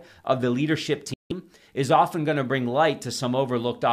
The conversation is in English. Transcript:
of the leadership team is often going to bring light to some overlooked